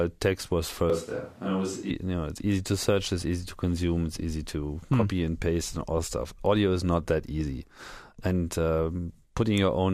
text was first there, and it was you know it's easy to search, it's easy to consume, it's easy to mm. copy and paste and all stuff. Audio is not that easy, and um, putting your own